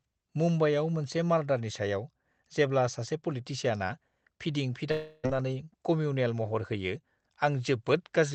मुम्बाइयाव मोनसे मारडारनि सायाव जेब्ला सासे पलिटिसियानआ फिदिं-फिदा खालामनानै कमिउनेल महर होयो आं जोबोद गाज्रि